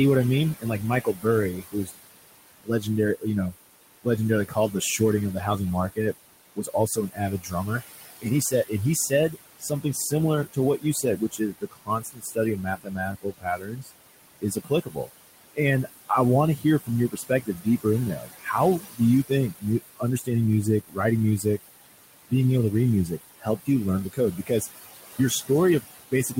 what I mean?" And like Michael Burry, who's legendary, you know, legendarily called the shorting of the housing market, was also an avid drummer. And he said, and he said something similar to what you said, which is the constant study of mathematical patterns is applicable. And I want to hear from your perspective deeper in there. Like, how do you think mu- understanding music, writing music, being able to read music helped you learn to code? Because your story of basically